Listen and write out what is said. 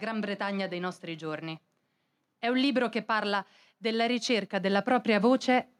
Gran Bretagna dei nostri giorni. È un libro che parla della ricerca della propria voce